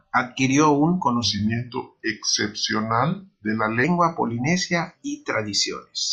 adquirió un conocimiento excepcional de la lengua polinesia y tradiciones.